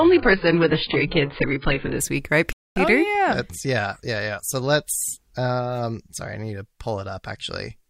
only person with a stray kid we replay for this week, right, Peter? Oh, yeah. That's, yeah, yeah, yeah. So let's. Um, sorry, I need to pull it up actually